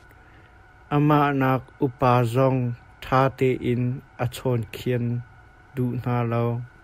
Amah nak upa zong ṭha tein a chawnkhian duh hna lo.